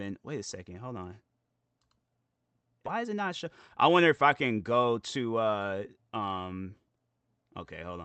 even, wait a second, hold on why is it not show? I wonder if I can go to uh um okay, hold